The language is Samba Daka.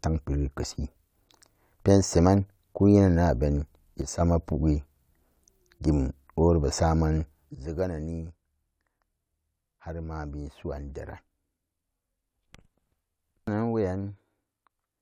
koten peri ikeshi pensemen konyenene na bene sama pukci dem wora abesaman zeganni har mubin suran deran penon